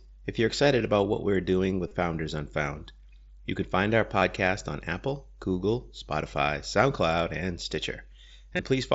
if you're excited about what we're doing with Founders Unfound, you can find our podcast on Apple, Google, Spotify, SoundCloud, and Stitcher. And please